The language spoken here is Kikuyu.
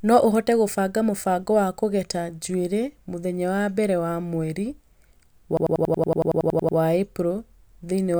No ũhote kũbanga mũbango wa kũgeta njuĩrĩ mũthenya wa mbere wa mweri wa Ĩpuro thĩinĩ